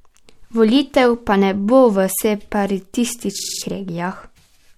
Volitev pa ne bo v separatističnih regijah.